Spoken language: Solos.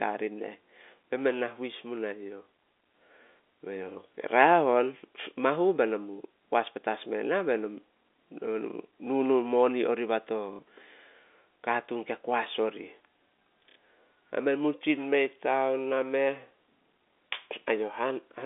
kar ti neh, be men na huis mu nai youh." "Raeh on, mahu be no mu koas petas me na be no mu nunu moni a to katun ke koas orih." A men mu tsin meh i taon, nameh, ai youh ha-